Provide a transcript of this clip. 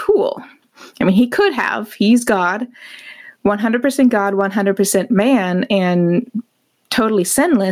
tool. I mean, he could have. He's God 100% God, 100% man, and totally sinless.